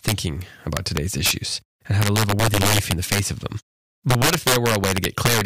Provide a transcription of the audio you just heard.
thinking about today's issues and how to live a worthy life in the face of them. But what if there were a way to get clarity